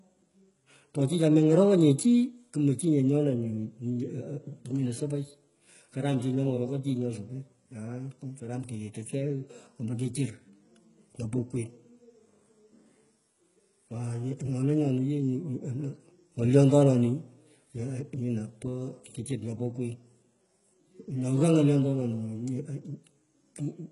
Ato chi nye nyomeng'oroko. Chi, kumechi nye nyona nyuu kunyino sopoy. Karam chi nyo nyo ngurokoi chi nyo sopoy, aaai, karam keyetekei embo kichir nyopo okwen aaa, nyoninyoniyee nyuu, ng'olyontenoni, nyino po kichir nyopo okwen nye ghaa ny'olyontononi